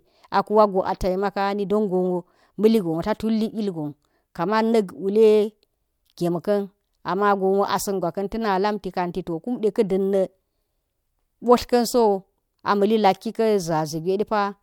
a kuwa ga a taimakan maligon wo ta tullik ilgan kaman nak wule gem ka̱n ama gon asa̱n gwa kan tani ma lam kanti to kunde butlin so a mali laki ka̱ zaze gwe depawo